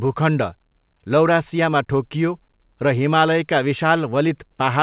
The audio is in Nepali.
भूखण्ड, लौरासियामा ठोक्कियो र हिमालयका विशाल वलित